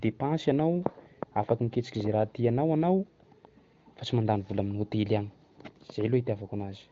depansy anao, afaky miketsiky zay raha tianao anao fa tsy mandany vola amin'ny hôtely agny, zay aloha itiavako anazy.